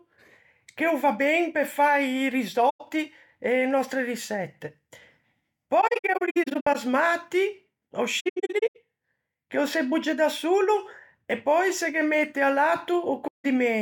che o va ben pe fâ i risòtti e e nòstre riçette; pöi gh'é o riso basmati, ò scimili, che o se bogge da solo e pöi se ghe mette à lato o condimento;